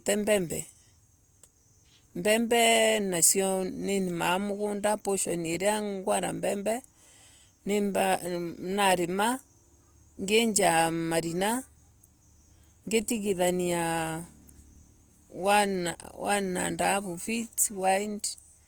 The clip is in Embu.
mbembe mbembe nasio nimmaga mugunda poshon iria ngwara mbembe. narima ngenja marina ngitiganitjia ane and a half of it wide.